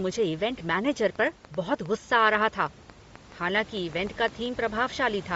मुझे event manager पर बहुत गुस्सा आ रहा था, हालांकि इवेंट का थीम प्रभावशाली